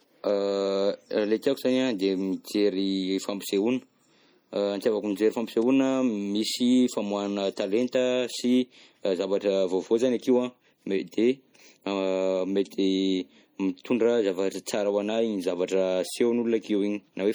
Le tiako zegny an de mijery fampisehoana, ny itiavako mijery fampisehoana, misy famoahana talenta sy zavatra vaovao zany akeo an, mety, mety mitondra zavatra tsara ho anahy igny zavatra asehon'olona akeo igny na hoe